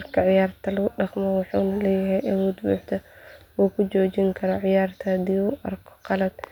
ciyaarta lagu dhaqmo wuxuu leeyahay awood buuxda oo uu ku joojin karo ciyaarta haddii uu arko qalad